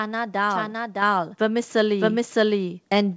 Chana Dal Vermicelli and